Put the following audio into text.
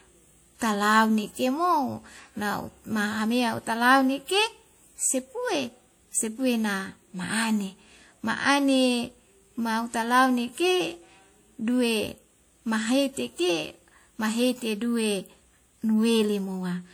talauni nike mo na'u ma'amea utalaunike sepue sepue na ma'ane ma'ane mau utalau neke duwe maheteke mahete duwe nuwele mua